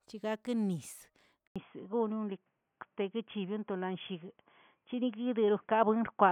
inchi gakinis nis gonu liꞌi tiguichibuitolin lanshigt, chiniguiri lambgjaroꞌ